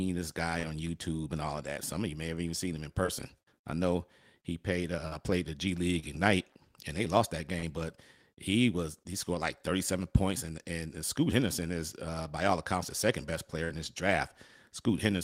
this guy on YouTube and all of that. Some of you may have even seen him in person. I know he paid, uh, played the G League Ignite, and they lost that game, but he was he scored like 37 points and and Scoot Henderson is uh, by all accounts the second best player in this draft. Scoot Henderson